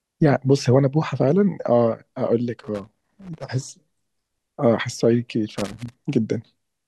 يعني بص هو انا بوحة فعلا اه اقول لك اه احس اه احس صعيدي كبير فعلا جدا